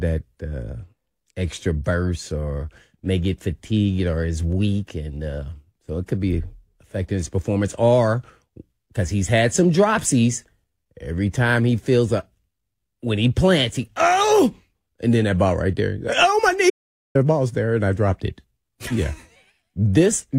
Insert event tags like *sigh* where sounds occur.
that. Uh, extra bursts or may get fatigued or is weak. And uh, so it could be affecting his performance or because he's had some dropsies. Every time he feels a, when he plants, he, oh, and then that ball right there, oh, my knee, the ball's there and I dropped it. Yeah. *laughs* this